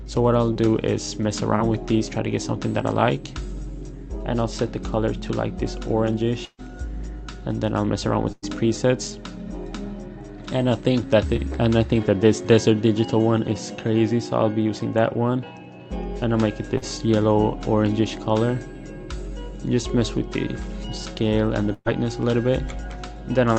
so what i'll do is mess around with these try to get something that i like and I'll set the color to like this orangish and then I'll mess around with these presets and I think that the, and I think that this desert digital one is crazy so I'll be using that one and I'll make it this yellow orangish color just mess with the scale and the brightness a little bit then I'll